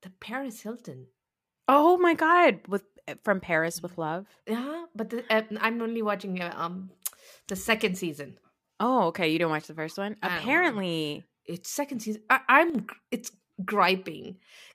The Paris Hilton. Oh my god, with eh, from Paris with mm-hmm. Love. Yeah, uh-huh, but the, uh, I'm only watching uh, um the second season. Oh, okay. You didn't watch the first one. Apparently, it's second season. I, am It's griping,